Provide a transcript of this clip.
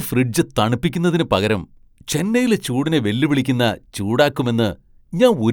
fridge തണുപ്പിക്കുന്നതിനുപകരം ചെന്നൈയിലെ ചൂടിനെ വെല്ലുവിളിക്കുന്ന ചൂടാക്കുമെന്ന് ഞാൻ